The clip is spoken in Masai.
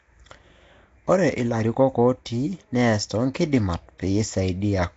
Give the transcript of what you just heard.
Ore ilarikok ooti nees toonkidimat peyie isaidia